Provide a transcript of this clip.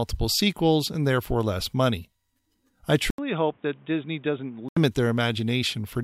multiple sequels and therefore less money. I truly hope that Disney doesn't limit their imagination for